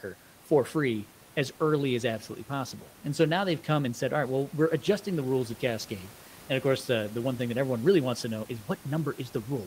for free as early as absolutely possible. And so now they've come and said, all right, well, we're adjusting the rules of Cascade. And of course, uh, the one thing that everyone really wants to know is what number is the rule?